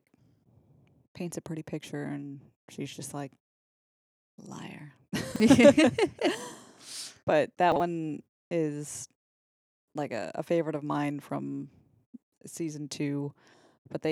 paints a pretty picture, and she's just like, "Liar." but that one is like a, a favorite of mine from season two. But